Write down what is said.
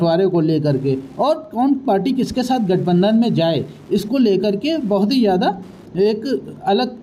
बंटवारे को लेकर के और कौन पार्टी किसके साथ गठबंधन में जाए इसको लेकर के बहुत ही ज़्यादा एक अलग